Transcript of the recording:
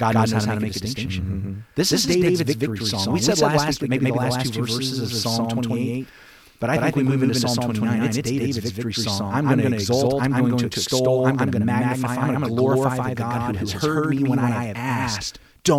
God knows how to make a distinction. Mm-hmm. This is David's victory song. We said last week that maybe the last two verses of Psalm 28 but I think we move into Psalm 29. It's David's victory song. I'm going to exalt, I'm going to extol, I'm going to magnify, I'm going to glorify the God who has heard me when I have asked.